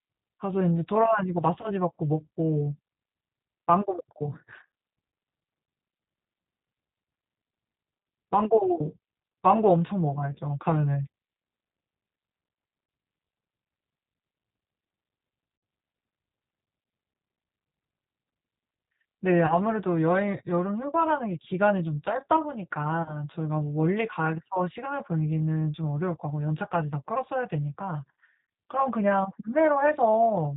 가서 이제 돌아다니고 마사지 받고 먹고 망고 먹고 망고 망고 엄청 먹어야죠. 가면은. 네, 아무래도 여행, 여름 휴가라는 게 기간이 좀 짧다 보니까 저희가 뭐 멀리 가서 시간을 보내기는 좀 어려울 거고 연차까지 다 끌었어야 되니까 그럼 그냥 국내로 해서